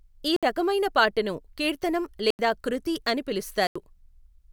ఈ రకమైన పాటను కీర్తనం లేదా కృతి అని పిలుస్తారు.